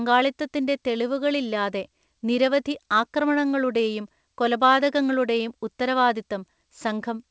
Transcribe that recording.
പങ്കാളിത്തത്തിന്റെ തെളിവുകളില്ലാതെ നിരവധി ആക്രമണങ്ങളുടെയും കൊലപാതകങ്ങളുടെയും ഉത്തരവാദിത്തം സംഘം